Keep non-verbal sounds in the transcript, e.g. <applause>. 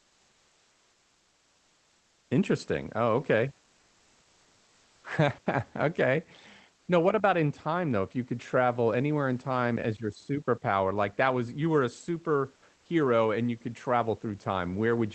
Interesting. Oh, okay. <laughs> Okay. No, what about in time though? If you could travel anywhere in time as your superpower, like that was you were a superhero and you could travel through time, where would